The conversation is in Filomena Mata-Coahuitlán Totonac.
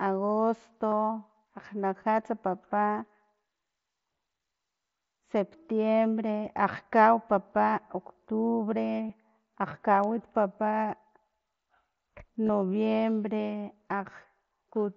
agosto, akgnajatsa papa septiembre, akgkaw papa octubre, akgkawit papa noviembre, akgkutu